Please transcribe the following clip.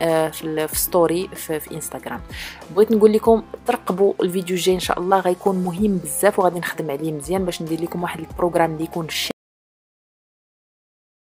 آه، في الستوري في, في انستغرام بغيت نقول لكم ترقبوا الفيديو الجاي ان شاء الله غيكون مهم بزاف وغادي نخدم عليه مزيان باش ندير لكم واحد البروغرام اللي يكون شامل